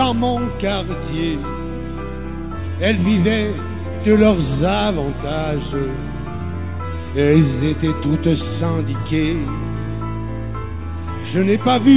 dans mon quartier. Elles vivaient de leurs avantages. Elles étaient toutes syndiquées. Je n'ai pas vu